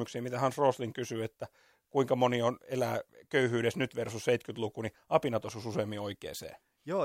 mitä Hans Rosling kysyy, että kuinka moni on elää köyhyydessä nyt versus 70-luku, niin apinat osuisi useammin oikeeseen. Joo,